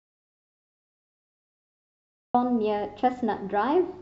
restaurant near Chestnut Drive